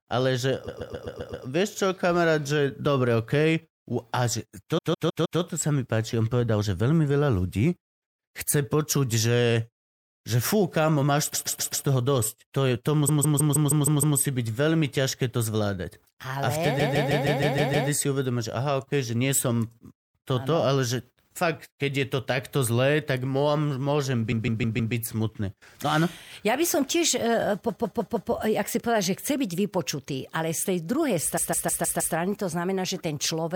Ale že vieš čo, kamarát, že dobre, OK. A že toto sa mi páči, on povedal, že veľmi veľa ľudí chce počuť, že, že fú, kámo, máš toho dosť. To, je, to musí byť veľmi ťažké to zvládať. Ale... A vtedy si uvedomíš, že aha, OK, že nie som toto, ano. ale že fakt, keď je to takto zlé, tak môžem, môžem byť smutný. No áno. Ja by som tiež, e, e, ak si povedal, že chce byť vypočutý, ale z tej druhej strany to znamená, že ten človek